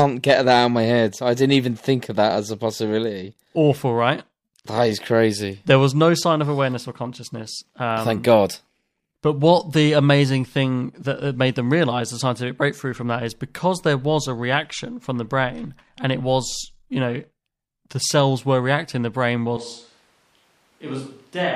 can't get that out of my head. I didn't even think of that as a possibility. Awful, right? That is crazy. There was no sign of awareness or consciousness. Um, Thank God. But what the amazing thing that made them realize the scientific breakthrough from that is because there was a reaction from the brain, and it was, you know, the cells were reacting, the brain was it was dead,